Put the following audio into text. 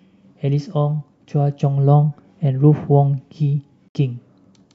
Alice Ong Chua Chong Long and Ruth Wong Hie King